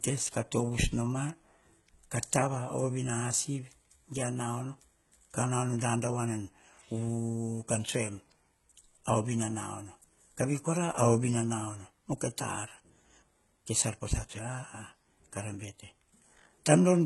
tovus tavut pah ovina na ono asivi. To dadao voanavi a ovina naono vei kora. Aovina ono ke salposa tsoe ene ho-o, kara bete bon no